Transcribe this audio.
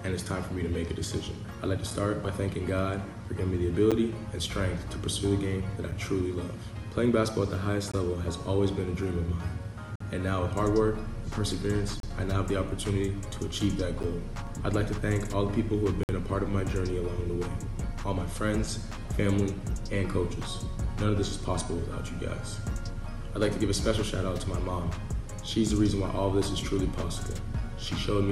and it's time for me to make a decision. I'd like to start by thanking God for giving me the ability and strength to pursue the game that I truly love. Playing basketball at the highest level has always been a dream of mine, and now with hard work and perseverance, I now have the opportunity to achieve that goal. I'd like to thank all the people who have been a part of my journey along the way, all my friends, family, and coaches. None of this is possible without you guys. I'd like to give a special shout out to my mom, She's the reason why all this is truly possible. She showed